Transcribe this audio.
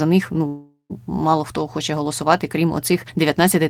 за них ну мало хто хоче голосувати, крім оцих